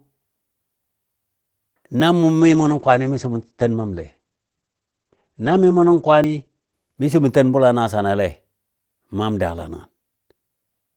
na mɨ mʊ nən kwaan mɨsɔ mʊn ten mamlɛ. Na mɨ mʊ nən kwaan mɨsɔ mʊn ten bʊla nasanaile n maam daala nəngən,